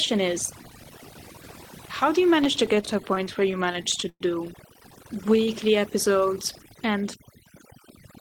question is, how do you manage to get to a point where you manage to do weekly episodes and